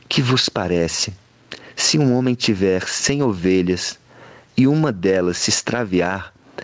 que vos parece? Se um homem tiver cem ovelhas e uma delas se extraviar,